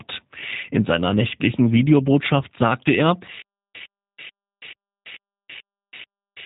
In seiner nächtlichen Videobotschaft sagte er,